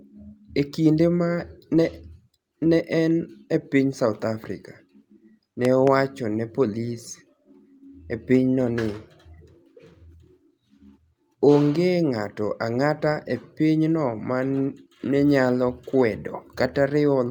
E kinide ma ni e eni e piniy South Africa, ni e owach ni e polis e piny no nii: "Onige nig'ato anig'ata e piny no ma ni e niyalo kwedo kata riwo